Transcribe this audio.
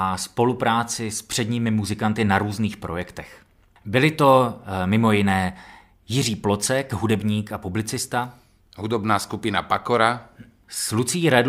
a spolupráci s předními muzikanty na různých projektech. Byli to eh, mimo jiné Jiří Plocek, hudebník a publicista. Hudobná skupina Pakora. S Lucí